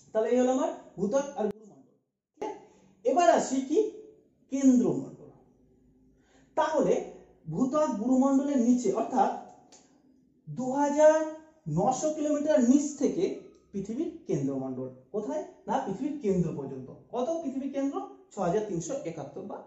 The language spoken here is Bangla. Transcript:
তাহলে এই হলো আমার ভূতক আর গুরুমণ্ডল ক্লিয়ার এবার আসি কি কেন্দ্রমণ্ডল তাহলে ভূত্বক গুরুমণ্ডলের নিচে অর্থাৎ দু হাজার নশো কিলোমিটার নিচ থেকে পৃথিবীর কেন্দ্রমণ্ডল কোথায় না পৃথিবীর কেন্দ্র পর্যন্ত কত পৃথিবীর কেন্দ্র ছ বা